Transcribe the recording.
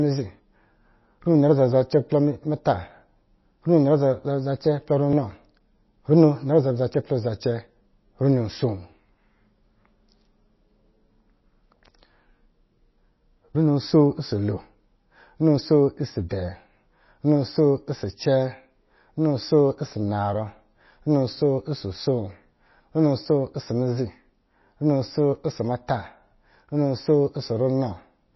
mizi, runo narɔ ɔsɔ̄ zabɛ zacɛ plɔ muta, runo narɔ ɔsɔ̄ zabɛ zacɛ plɔ ranɔ, runo narɔ ɔsɔ̄ zabɛ zacɛ plɔ zacɛ, runo asoo, runo asoo ɔsɔ̄ lo, runo asoo ɔsɔ̄ abɛɛ, runo asoo ɔsɔ̄ acɛɛ, runo asoo ɔsɔ̄ anarɔ, runo asoo ɔsɔ̄ asoo, runo asoo ɔsɔ̄ mizi, runo asoo ɔsɔ̄ muta, runo asoo ɔsɔ̄ ranɔ,